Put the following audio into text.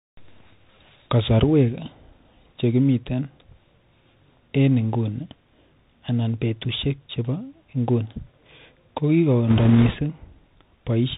Kasarwek Che kimiten en nguni anan betusiek chebo nguni kokikondo mising boisiet